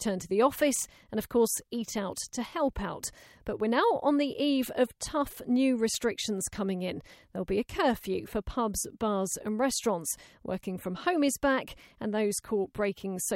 return to the office, and of course, eat out to help out. But we're now on the eve of tough tough new restrictions coming in. There'll be a curfew for pubs, bars, and restaurants. Working from home is back, and those caught breaking